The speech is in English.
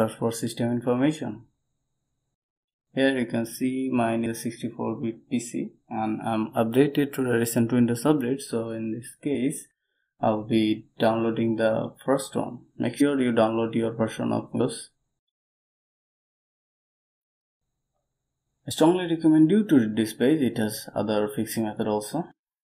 search for system information here you can see mine a 64 bit PC and I'm updated to the recent Windows update so in this case I'll be downloading the first one make sure you download your version of Windows I strongly recommend you to read this page it has other fixing method also